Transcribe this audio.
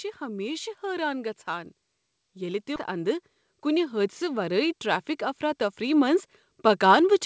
چھِ ہمیشہٕ حٲران گژھان ییٚلہ تَم اندٕ كُنہِ حٲدِشہٕ ورٲیی ٹریفک افراتفری منٛز پكان